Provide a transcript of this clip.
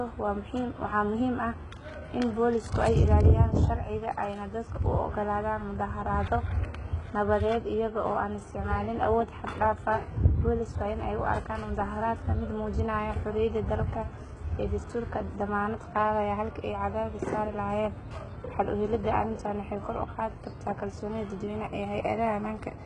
waxaa muhiim ah in boolisku ay ilaaliyaan sharciga ayna dadka u oggolaadaan mudaaharaad nabadeed iyaga oo aan isticmaalin awood xad dhaaf ah. Booliska waa in ay u arkaan mudaaharaadka mid muujinaya xorriyadda hadalka ee dastuurku dammaanad qaaday halkii ay cadaadis saari lahaayeen. Xal u helidda arrintan waxay kor u qaadi kartaa kalsoonida dadweynaha ee hay’adaha ammaanka.